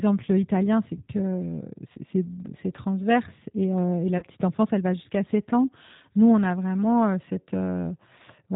l'exemple italien, c'est que c'est transverse et, euh, et, la petite enfance, elle va jusqu'à 7 ans. Nous, on a vraiment cette.